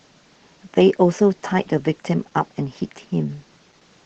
they also tied the victim up and hit him